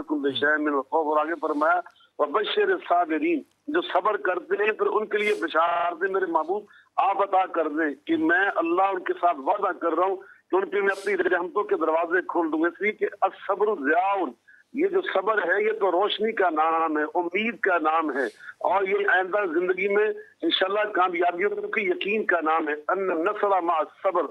اور آگے فرمایا جو صبر کرتے ہیں پھر ان کے لیے بشارتیں میرے محبوب آپ عطا کر دیں کہ میں اللہ ان کے ساتھ وعدہ کر رہا ہوں کہ ان پر میں اپنی رحمتوں کے دروازے کھول دوں گا اس لیے کہ صبر زیاؤن یہ جو صبر ہے یہ تو روشنی کا نام ہے امید کا نام ہے اور یہ آئندہ زندگی میں انشاءاللہ کامیابیوں کے یقین کا نام ہے ان صبر